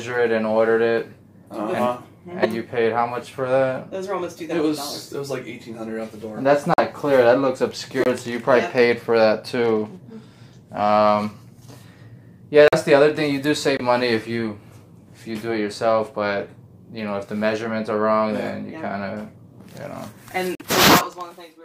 it and ordered it. Uh huh. Mm-hmm. And you paid how much for that? Those were almost two thousand dollars. It was like eighteen hundred out the door. And that's not clear. That looks obscured. So you probably yeah. paid for that too. Mm-hmm. Um, yeah, that's the other thing. You do save money if you if you do it yourself, but you know, if the measurements are wrong, yeah. then you yeah. kind of, you know. And that was one of the things we